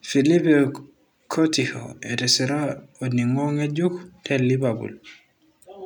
Philippe Countinho etisira oningo ngejuk te Liverpool.